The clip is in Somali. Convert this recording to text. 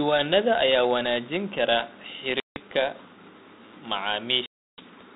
Diiwaanada ayaa wanaajin kara xiriirka macaamiisha.